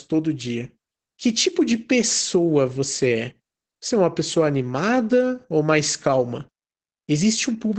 todo dia? que tipo de pessoa você é? Você é uma pessoa animada ou mais calma? Existe um público